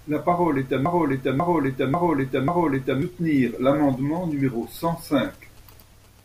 La parole est à soutenir l’amendement numéro cent cinq.